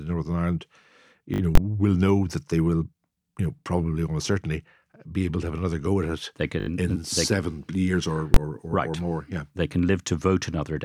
and Northern Ireland, you know, will know that they will, you know, probably almost certainly be able to have another go at it. They can in they seven can, years or or, or, right. or, more. Yeah, they can live to vote another